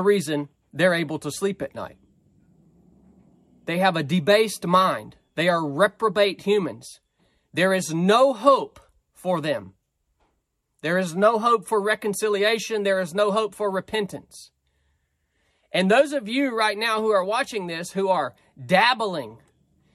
reason they're able to sleep at night. They have a debased mind. They are reprobate humans. There is no hope for them there is no hope for reconciliation. There is no hope for repentance. And those of you right now who are watching this who are dabbling